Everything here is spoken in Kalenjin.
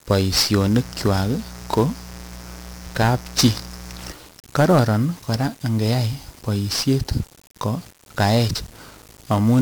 boisionikwak ko kapchi kororon koraa ange yay boishet ko kaech amun